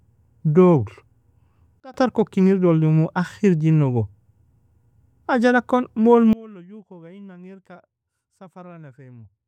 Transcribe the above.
doglo, gatar ka ukka ingir dolimo, akhirjinog. Ajlakon mol molo jukoga iginan ghairka, safara nefaimu.